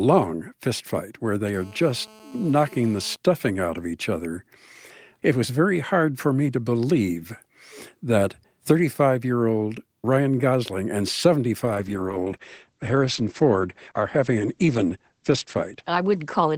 long fist fight, where they are just knocking the stuffing out of each other. It was very hard for me to believe that 35 year old Ryan Gosling and 75 year old Harrison Ford are having an even fistfight. I wouldn't call it